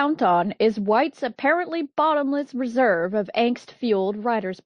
count on is White's apparently bottomless reserve of angst-fueled writer's